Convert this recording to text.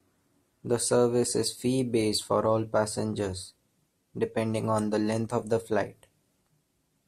The service is fee-based for all passengers, depending on the length of the flight.